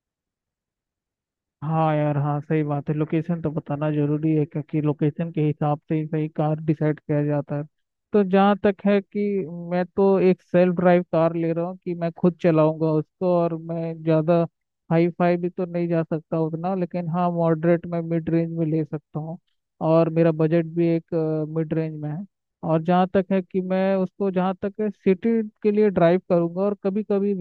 हाँ यार हाँ सही बात है लोकेशन तो बताना जरूरी है क्योंकि लोकेशन के हिसाब से ही सही कार डिसाइड किया जाता है तो जहाँ तक है कि मैं तो एक सेल्फ ड्राइव कार ले रहा हूँ कि मैं खुद चलाऊंगा उसको और मैं ज़्यादा हाई फाई भी तो नहीं जा सकता उतना लेकिन हाँ मॉडरेट में मिड रेंज में ले सकता हूँ और मेरा बजट भी एक मिड रेंज में है और जहाँ तक है कि मैं उसको जहाँ तक है सिटी के लिए ड्राइव करूंगा और कभी कभी